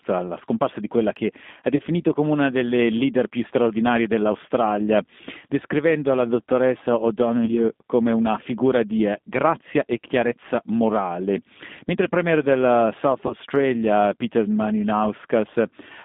la scomparsa di quella che ha definito come una delle leader più straordinarie dell'Australia, descrivendo descrivendola dottoressa O'Donoghue come una figura di eh, grazia e chiarezza morale. Mentre il premier del eh, South Australia, Peter Maninauskas,